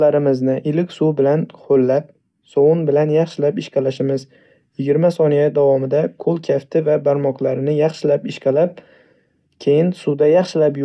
qo'llarimizni iliq suv bilan ho'llab, sovun bilan yaxshilab ishqalashimiz. Yigirma soniya davomida qo'l kafti va barmoqlarni yaxshilab ishqalab, keyin suvda yaxshilab